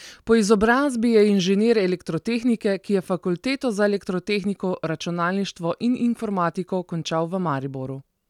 Po izobrazbi je inženir elektrotehnike, ki je fakulteto za elektrotehniko, računalništvo in informatiko končal v Mariboru.